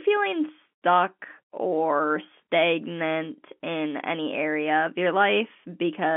feeling stuck or stagnant in any area of your life? Because